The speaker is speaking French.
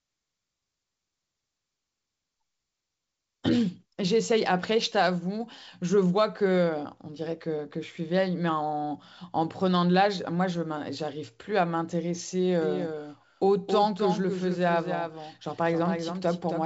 J'essaye, après, je t'avoue, je vois que, on dirait que, que je suis vieille, mais en, en prenant de l'âge, moi, je m'in- j'arrive plus à m'intéresser euh, autant que je le faisais avant. Genre, par exemple, TikTok, pour moi,